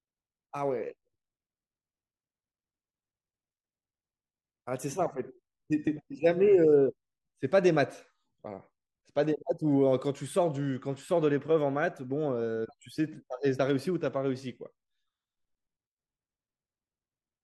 ah ouais, ah, c'est ça en fait. T'es- t'es- t'es jamais, euh, c'est pas des maths. Voilà. C'est pas des maths où euh, quand tu sors du, quand tu sors de l'épreuve en maths, bon, euh, tu sais, t'as t'as réussi ou t'as pas réussi, quoi.